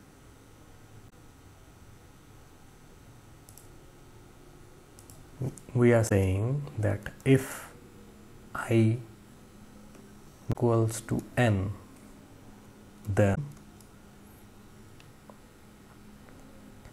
code we are saying that if i equals to n then